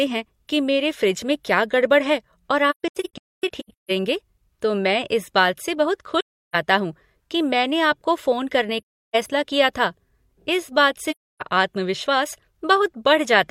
हैं कि मेरे फ़्रिज में क्या गड़बड़ है और आप इसे कैसे ठीक करेंगे तो मैं इस बात से बहुत खुश जाता हूँ कि मैंने आपको फोन करने फ़ैसला किया था। इस बात से आत्मविश्वास बहुत बढ़ जाता